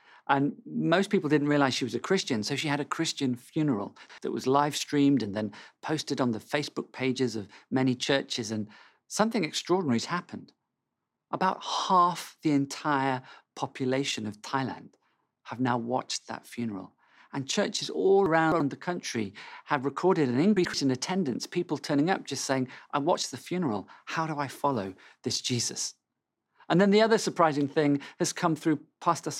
And most people didn't realize she was a Christian, so she had a Christian funeral that was live streamed and then posted on the Facebook pages of many churches. And something extraordinary has happened. About half the entire population of Thailand have now watched that funeral. And churches all around the country have recorded an increase in attendance, people turning up just saying, I watched the funeral. How do I follow this Jesus? And then the other surprising thing has come through Pastor